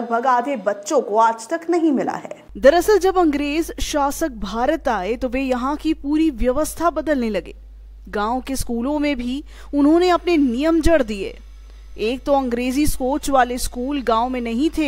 लगभग आधे बच्चों को आज तक नहीं मिला है दरअसल जब अंग्रेज शासक भारत आए तो वे यहाँ की पूरी व्यवस्था बदलने लगे गांव के स्कूलों में भी उन्होंने अपने नियम जड़ दिए एक तो अंग्रेजी सोच वाले स्कूल गांव में नहीं थे